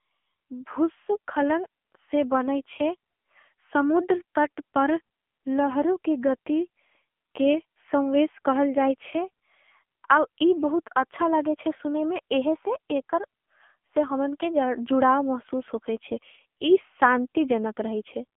भुस्फुखलन से बनाईछे समुद्र तट पर लहर की गती के। सम्वेश कहल जाईछे आव इह बहुत अच्छा लागेछे सुने। में समुद्र तट पर लहरे हवा भुस्फुखलन से बनाईछे।